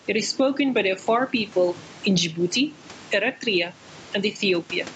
It is spoken by the Afar people in Djibouti, Eritrea and Ethiopia.